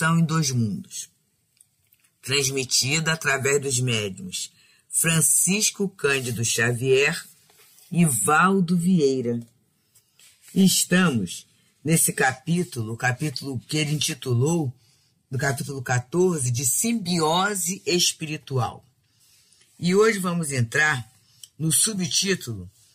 em Dois Mundos, transmitida através dos médiums Francisco Cândido Xavier e Valdo Vieira. Estamos nesse capítulo, o capítulo que ele intitulou, no capítulo 14, de simbiose espiritual. E hoje vamos entrar no subtítulo